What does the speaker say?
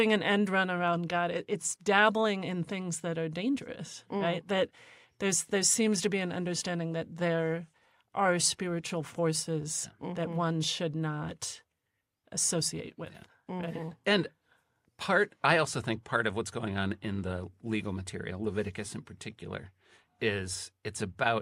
an end run around God. It, it's dabbling in things that are dangerous, mm. right? That there's there seems to be an understanding that they're are spiritual forces mm-hmm. that one should not associate with. Yeah. Mm-hmm. And part, I also think part of what's going on in the legal material, Leviticus in particular, is it's about